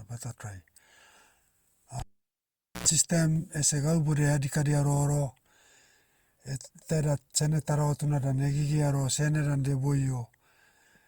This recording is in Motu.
baita try. system, ese gau iboudia eha dikadia rohoroho, eh- taeda sene taravatuna dan gigia roho- sene dan de boio.